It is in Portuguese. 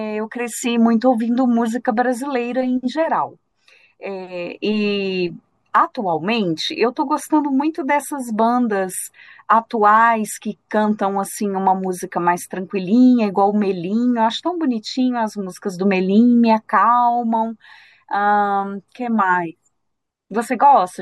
eu cresci muito ouvindo música brasileira em geral. É, e atualmente eu estou gostando muito dessas bandas atuais que cantam assim uma música mais tranquilinha, igual o Melim. Eu acho tão bonitinho as músicas do Melim, me acalmam. Ahn, que mais? Você gosta